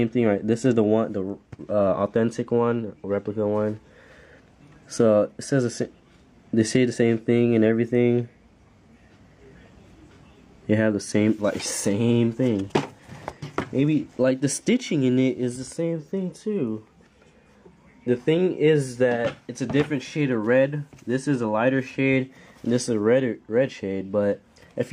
thing, right? This is the one, the uh, authentic one, replica one. So it says the same, they say the same thing and everything. They have the same, like, same thing. Maybe, like, the stitching in it is the same thing, too. The thing is that it's a different shade of red. This is a lighter shade. This is a red red shade, but if